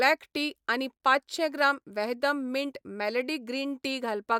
black tea आनी पांचशें gram Vahdam mint melody green tea घालपाक